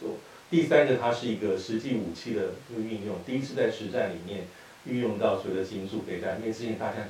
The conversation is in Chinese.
灼。第三个，它是一个实际武器的这个运用，第一次在实战里面运用到所谓的基因素飞弹，因为之前大家已